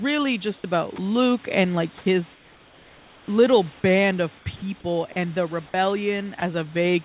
really just about luke and like his little band of people and the rebellion as a vague